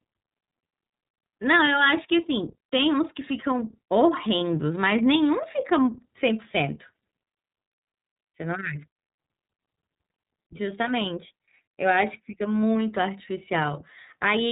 Não, eu acho que assim, tem uns que ficam horrendos, mas nenhum fica 100%. Você não acha? Justamente. Eu acho que fica muito artificial. Aí,